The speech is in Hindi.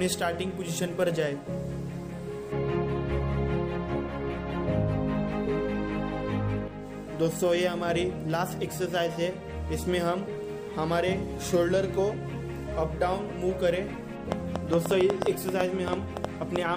स्टार्टिंग पोजीशन पर जाए दोस्तों ये हमारी लास्ट एक्सरसाइज है इसमें हम हमारे शोल्डर को अप डाउन मूव करें दोस्तों इस एक्सरसाइज में हम अपने